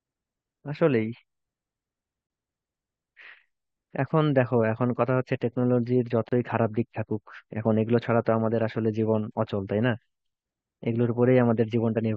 আসলেই এখন দেখো এখন কথা হচ্ছে টেকনোলজির যতই খারাপ দিক থাকুক এখন এগুলো ছাড়া তো আমাদের আসলে জীবন অচল তাই না এগুলোর উপরেই আমাদের জীবনটা নির্ভর